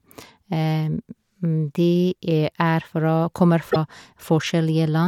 De er fra kommer fra forskjellige land.